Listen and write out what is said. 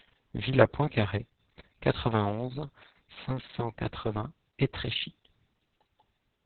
Villa Poincaré, quatre-vingt-onze, cinq cent quatre-vingts Étréchy